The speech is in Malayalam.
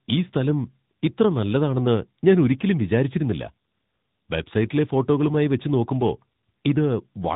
ഈ സ്ഥലം ഇത്ര നല്ലതാണെന്ന് ഞാൻ ഒരിക്കലും വിചാരിച്ചിരുന്നില്ല. വെബ്സൈറ്റിലെ ഫോട്ടോകളുമായി വച്ച് നോക്കുമ്പോ ഇത്